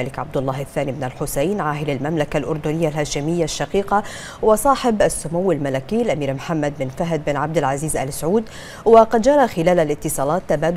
الملك عبد الله الثاني بن الحسين عاهل المملكة الأردنية الهاشمية الشقيقة وصاحب السمو الملكي الأمير محمد بن فهد بن عبد العزيز آل سعود وقد جرى خلال الاتصالات تبادل